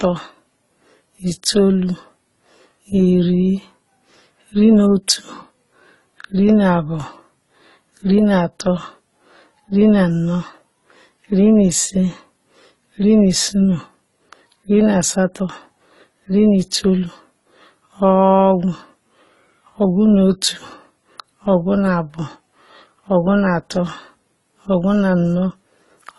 tolu iri rinotu rino abo rinoatul rinoanol nnoisin rinoisonol rinoasatol rinotolu okgun okgunotu okgunato